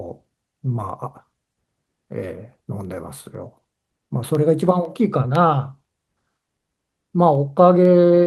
を、まあえー飲んでますよ。まあ、それが一番大きいかな。まあおかげ